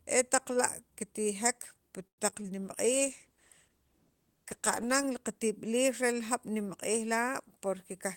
e taq la' kitijek pi taq nemq'iij qiqa'nnan ri qatib'iliil re jab' taq nemq'iij la' porque